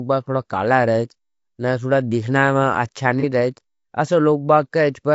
सुड़ा काला रहा हज, दिखना अच्छा नहीं रहा हज। असो लोगबाग का एच पर